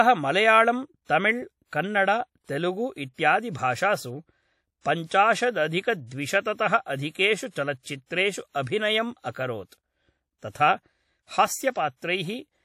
सः मलयाळम्, तमिळ्, कन्नड, तेलुगु इत्यादिभाषासु पञ्चाशदधिकद्विशततः अधिकेषु चलच्चित्रेषु अभिनयम् अकरोत्, तथा हास्यपात्रैः